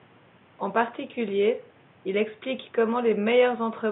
En particulier, il explique comment les meilleures entreprises